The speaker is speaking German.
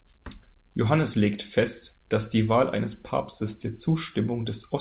Johannes legt fest, dass die Wahl eines Papstes der Zustimmung des